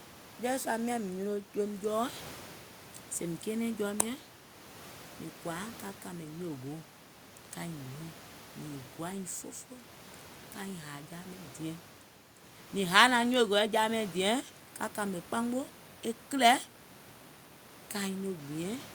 Ɗeweɛ̀ sua mìŋ nyuno joim jɔɔɛ̀, sèè mìŋ kɛɛnɛ̀ŋ jɔɔ mɛ̀, mìŋ kɔ̀à ka kàmè nyòògoò, kaiŋ hiàŋ, mìŋ gùwaìŋ fofo kaiŋ hàà ja mɛ̀ diɛŋ, mìŋ haà naàŋ nyòògoòɛ ja mɛ̀ diɛŋ, ka kàmè kpamò, e kìlɛ̀, kaiŋ noo gbìɛ̀ŋ.